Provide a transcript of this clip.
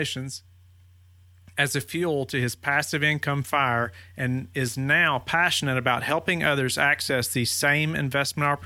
commissions as a fuel to his passive income fire and is now passionate about helping others access these same investment